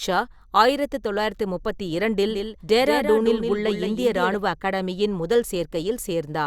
ஆயிரத்து தொள்ளாயிரத்து முப்பத்தி இரண்டில் டேராடூனில் உள்ள இந்திய இராணுவ அகாடமியின் முதல் சேர்க்கையில் சேர்ந்தார்.